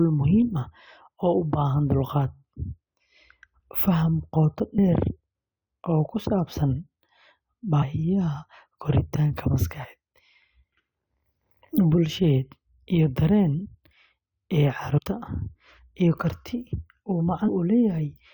muhiim ah oo u baahan dulqaad, faham qoto dheer oo ku saabsan baahiyaha koritaanka maskaxeed, bulsheed iyo dareen ee carruurta, iyo karti uu macallinku u leeyahay